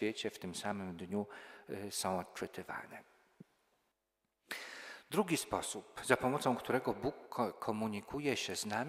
świecie w tym samym dniu e, są odczytywane. Drugi sposób, za pomocą którego Bóg komunikuje się z nami,